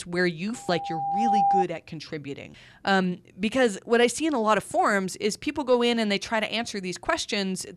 where you feel like you're really good at contributing. Um, because what I see in a lot of forums is people go in and they try to answer these questions